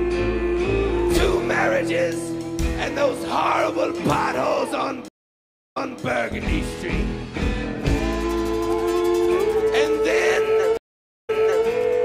two marriages, and those horrible potholes on Burgundy Street.